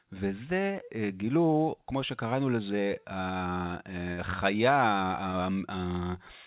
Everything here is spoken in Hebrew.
וזה אה, גילו, כמו שקראנו לזה, אה, החיה